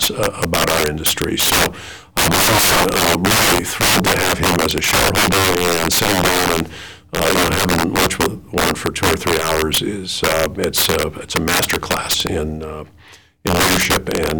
uh, about our industry. So um, I've been uh, really thrilled to have him as a shareholder and sitting down and. Uh, you know, having lunch with Warren for two or three hours is uh, it's a it's a master class in in leadership and